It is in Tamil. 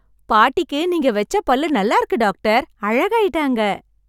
பாட்டிக்கு நீங்க வச்ச பல்லு நல்லா இருக்கு டாக்டர். அழகாயிட்டாங்க!